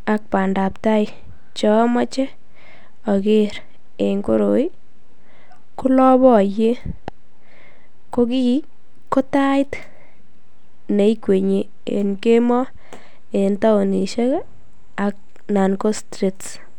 ak bandab tai chomoche oker en koroi ko lopoyet, ko kii ko tait neikwenyi en kemoo en taonishek anan ko streets,